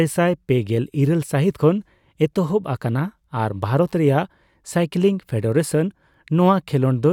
ᱯᱮᱜᱮᱞ ᱤᱨᱟᱹᱞ ᱥᱟᱦᱤᱛ ᱠᱷᱚᱱ ᱮᱛᱚᱦᱚᱵ ᱟᱠᱟᱱᱟ ᱟᱨ ᱵᱷᱟᱨᱚᱛ ᱨᱮᱭᱟᱜ ᱥᱟᱭᱠᱞᱤᱝ ᱯᱷᱮᱰᱟᱨᱮᱥᱚᱱ ᱱᱚᱣᱟ ᱠᱷᱮᱞᱳᱰ ᱫᱚᱭ